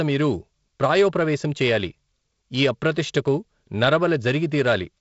మీరు ప్రాయోపవేశం చెయ్యాలి ! ఈ అప్రతిష్ఠకు నరబలి జరిగి తీరాలి!